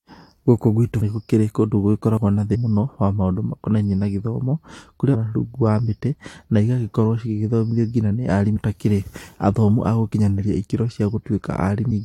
Gũkũ gwitũ nĩgũkĩragwo kũndũ gwĩ mũno wa maũndũ makonaniĩ gĩthomo, kũrĩa rungu wa mĩtĩ na igagĩkorwo cigĩthomithio nginya nĩ arimũ matakĩrĩ athomu agũkinyanĩria ikĩro cia gũtuĩkaa arimũ ningĩ